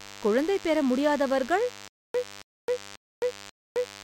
குழந்தை பெற முடியாதவர்கள்,